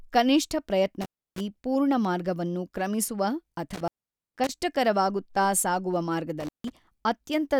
ಕನಿಷ್ಠ ಪ್ರಯತ್ನಗಳಲ್ಲಿ ಪೂರ್ಣ ಮಾರ್ಗವನ್ನು ಕ್ರಮಿಸುವ ಅಥವಾ ಕಷ್ಟಕರವಾಗುತ್ತಾ ಸಾಗುವ ಮಾರ್ಗದಲ್ಲಿ ಅತ್ಯಂತ